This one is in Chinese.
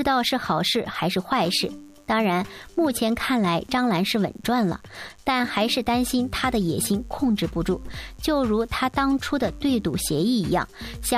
道是好事还是坏事。当然，目前看来张兰是稳赚了，但还是担心他的野心控制不住。就如他当初的对赌协议一样，想